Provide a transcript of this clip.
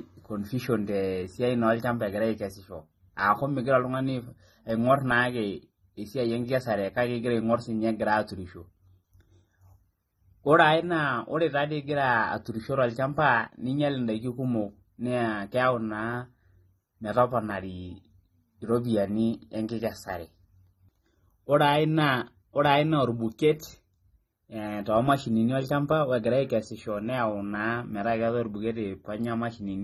naaji confusion egirai aikesisho aku nigira oltung'ani aing'or naa ake esiai enkikesare kake egira sininye aing'or egirai aturisho ore enkae naa ore egira aturisho ninyia edaiki kumok naa keyawu metomonari eropiani enkikesare ore enkae naa orbuket too mashini olchamba neyau naa meta keetae orbuket eiponya mashinini